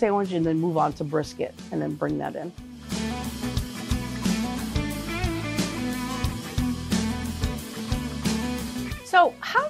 sandwich, and then move on to brisket and then bring that in. So, how